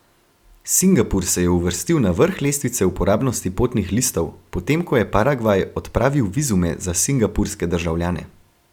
Singapur se je uvrstil na vrh lestvice uporabnosti potnih listov, potem ko je Paragvaj odpravil vizume za singapurske državljane.